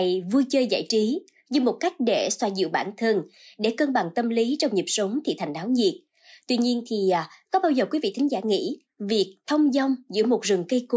hay vui chơi giải trí như một cách để xoa dịu bản thân, để cân bằng tâm lý trong nhịp sống thì thành náo nhiệt. Tuy nhiên thì à, có bao giờ quý vị thính giả nghĩ việc thông dong giữa một rừng cây